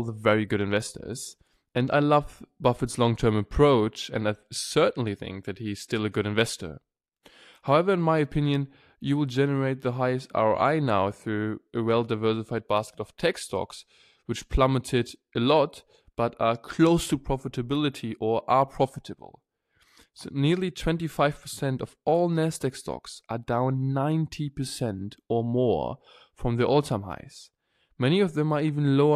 the very good investors. And I love Buffett's long term approach, and I certainly think that he's still a good investor. However, in my opinion, you will generate the highest ROI now through a well diversified basket of tech stocks, which plummeted a lot but are close to profitability or are profitable. So nearly 25% of all Nasdaq stocks are down 90% or more from their all-time highs. Many of them are even lower